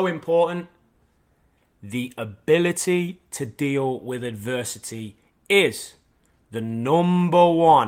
important. The ability to deal with adversity is the number one